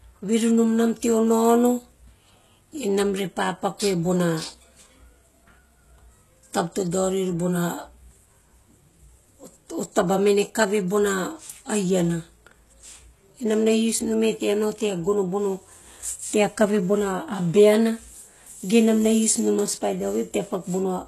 viru nom nam teo naono enam repa pakue bona taba to dao riori bona, a taba mene kave bona iana. Enam na use nome tea nao tea gono bona tea kave bona beana, ge enam na use nom a spider web tea paku bona